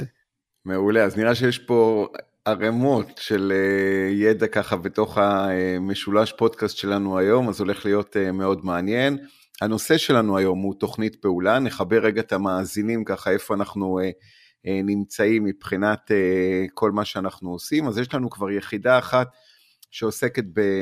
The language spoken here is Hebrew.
מעולה, אז נראה שיש פה ערימות של אה, ידע ככה בתוך המשולש פודקאסט שלנו היום, אז הולך להיות אה, מאוד מעניין. הנושא שלנו היום הוא תוכנית פעולה, נחבר רגע את המאזינים ככה איפה אנחנו אה, נמצאים מבחינת כל מה שאנחנו עושים, אז יש לנו כבר יחידה אחת שעוסקת